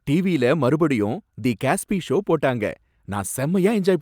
டிவியில மறுபடியும் "the Cosby show" போட்டாங்க, நான் செம்மயா என்ஜாய்